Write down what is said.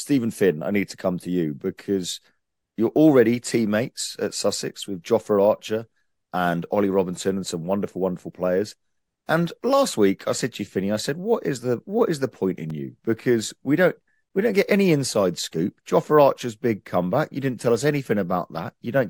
Steven Finn, I need to come to you because you're already teammates at Sussex with Jofra Archer and Ollie Robinson and some wonderful, wonderful players. And last week I said to you, Finny, I said, what is the what is the point in you? Because we don't we don't get any inside scoop. Jofra Archer's big comeback. You didn't tell us anything about that. You don't